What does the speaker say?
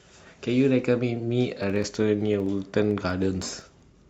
Can YOU recommend Me A Restaurant near Wilton Gardens